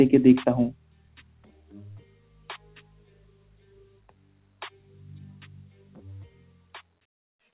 लेके देखता हूँ